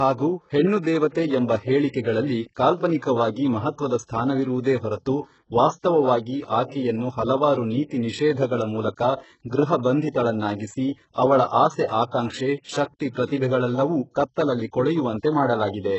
ಹಾಗು ಹೆಣ್ಣು ದೇವತೆ ಎಂಬ ಹೇಳಿಕೆಗಳಲ್ಲಿ ಕಾಲ್ಪನಿಕವಾಗಿ ಮಹತ್ವದ ಸ್ಥಾನವಿರುವುದೇ ಹೊರತು ವಾಸ್ತವವಾಗಿ ಆಕೆಯನ್ನು ಹಲವಾರು ನೀತಿ ನಿಷೇಧಗಳ ಮೂಲಕ ಗೃಹ ಬಂಧಿತಳನ್ನಾಗಿಸಿ ಅವಳ ಆಸೆ ಆಕಾಂಕ್ಷೆ ಶಕ್ತಿ ಪ್ರತಿಭೆಗಳೆಲ್ಲವೂ ಕತ್ತಲಲ್ಲಿ ಕೊಳೆಯುವಂತೆ ಮಾಡಲಾಗಿದೆ.